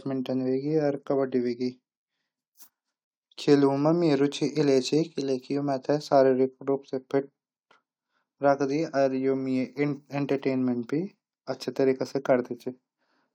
बैडमिंटन हवेग्या कबड्डी हवगेय खेलो मा मेरी रूचि इलैकी च शारीरिक रूप से फिट रखदी अर इंटटैमैट भी अछा तरीका से करदी।